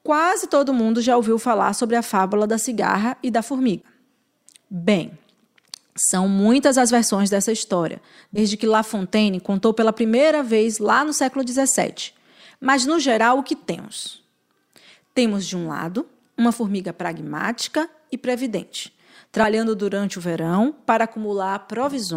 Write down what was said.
Quase todo mundo já ouviu falar sobre a fábula da cigarra e da formiga. Bem, são muitas as versões dessa história, desde que La Fontaine contou pela primeira vez lá no século XVII, mas, no geral, o que temos? Temos, de um lado, uma formiga pragmática e previdente, trabalhando durante o verão para acumular